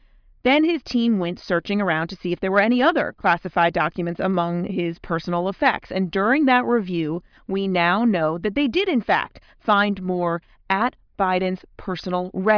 Then his team went searching around to see if there were any other classified documents among his personal effects. And during that review, we now know that they did, in fact, find more at Biden's personal